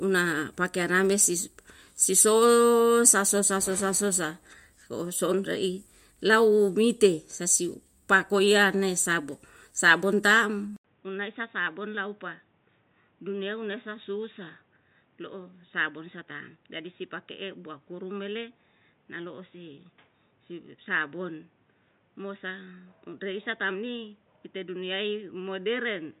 una pakera mesi siso sa so sa so sa so sa soulo re'i lau mite sasiu pako iar ne sabon sabon taa'm una isa sabon lau pa dunia unesa susah lo'o sabon sa taa'm jadi sipake'e buah kurung mele nalo'o si sabon mosa ure isa tam ni ite duniai moderen